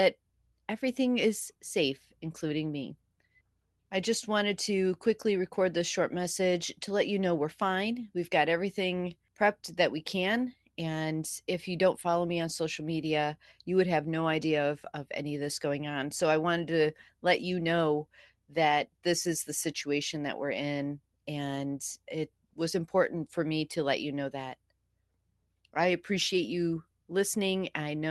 that everything is safe, including me. I just wanted to quickly record this short message to let you know we're fine. We've got everything prepped that we can. And if you don't follow me on social media, you would have no idea of, of any of this going on. So I wanted to let you know that this is the situation that we're in. And it was important for me to let you know that. I appreciate you listening. I